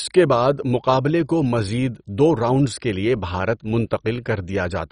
اس کے بعد مقابلے کو مزید دو راؤنڈز کے لیے بھارت منتقل کر دیا جاتا